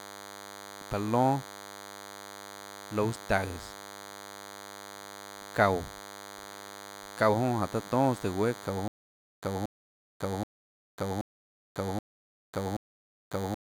palon louãs taùå çaúå çaúå jonã taã tónâs tùhå guéâ çaúå